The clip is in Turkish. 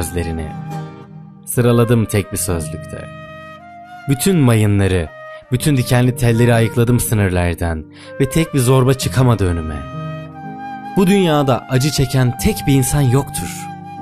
sözlerini. Sıraladım tek bir sözlükte. Bütün mayınları, bütün dikenli telleri ayıkladım sınırlardan ve tek bir zorba çıkamadı önüme. Bu dünyada acı çeken tek bir insan yoktur